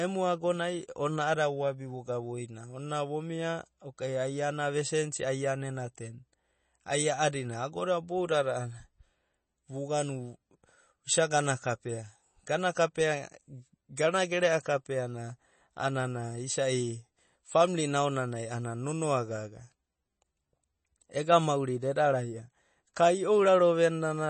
emu agonai, onina vogana a’a, onina voina, ai vu senisi onina ai vonia, iana, ai iana ego na, ai a’adina, ago da bouda, a’anana voganu, isa gana kapea, gana gerea kapea a’anana isai famili na ao aonanai nonoa gaga ega maurida eda nonoa gaga, ka iouraro veninana